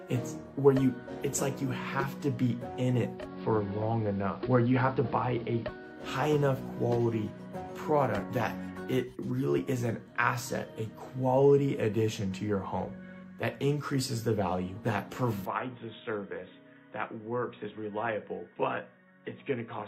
it's where you it's like you have to be in it for long enough where you have to buy a high enough quality product that it really is an asset, a quality addition to your home that increases the value, that provides a service that works, is reliable, but it's gonna cost